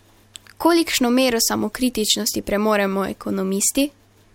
Kolikšno mero samokritičnosti premoremo ekonomisti?